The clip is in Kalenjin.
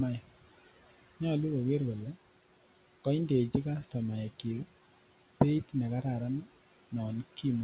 nyolu kogeer kole koindechi kastomaek kyiik iih beit negararan non